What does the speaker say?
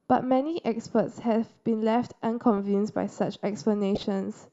but many experts have been left unconvinced by such explanations